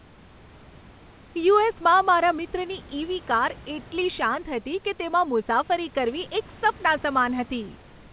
યુ.એસ.માં મારા મિત્રની EV. Car એટલી શાંત હતી કે તેમાં મુસાફરી કરવી એક સપના સમાન હતી.